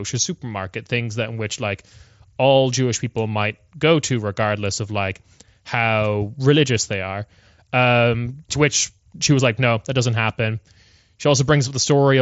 kosher supermarket, things that in which like all Jewish people might go to regardless of like how religious they are. Um, to which she was like, no, that doesn't happen. She also brings up the story